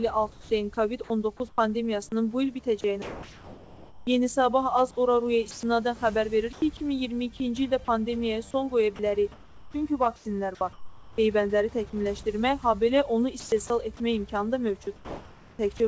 Altstein COVID-19 pandemiyasının bu il bitəcəyini açıqlayıb. Yeni Sabah Az Oraruya istinadən xəbər verir ki, 2022-ci ildə pandemiyaya son qoya bilərik, çünki vaksinlər var. Peyvəndləri təkmilləşdirmək, habelə onu istehsal etmək imkanı da mövcuddur. Təkcə